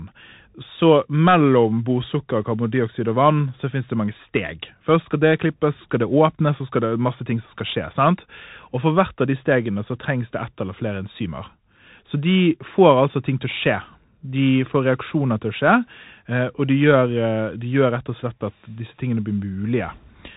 Så mellom borsukker, karbondioksid og vann så finnes det mange steg. Først skal det klippes, skal det åpnes, så skal det masse ting som skal skje. sant? Og for hvert av de stegene så trengs det ett eller flere enzymer. Så de får altså ting til å skje. De får reaksjoner til å skje, eh, og de gjør, eh, de gjør rett og slett at disse tingene blir mulige.